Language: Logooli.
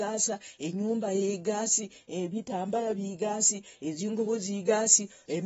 inyumba igasi. ivitambaya vigasi, izinguvu zigasi.